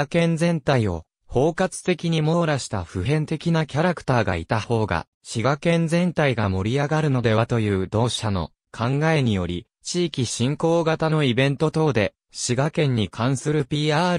賀県全体を包括的に網羅した普遍的なキャラクターがいた方が、滋賀県全体が盛り上がるのではという同社の考えにより、地域振興型のイベント等で、滋賀県に関する PR